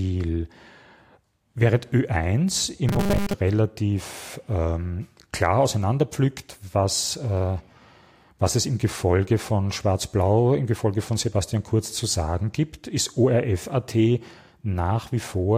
Während Ö1 im Moment relativ ähm, klar auseinanderpflückt, was, äh, was es im Gefolge von Schwarz-Blau, im Gefolge von Sebastian Kurz zu sagen gibt, ist ORF.at nach wie vor